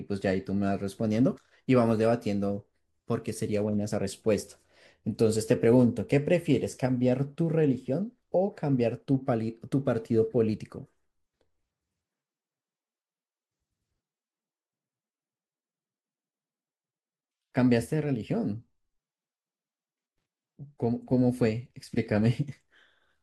pues ya ahí tú me vas respondiendo y vamos debatiendo por qué sería buena esa respuesta. Entonces te pregunto, ¿qué prefieres, cambiar tu religión o cambiar tu, pali- tu partido político? ¿Cambiaste de religión? ¿Cómo, cómo fue? Explícame.